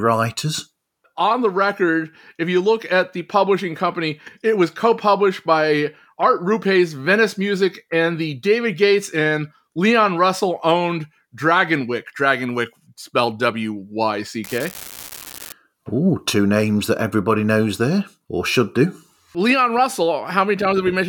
writers. On the record, if you look at the publishing company, it was co published by Art Rupe's Venice Music and the David Gates and Leon Russell owned Dragonwyck, Dragonwyck spelled W Y C K. Ooh, two names that everybody knows there, or should do. Leon Russell. How many times have we mentioned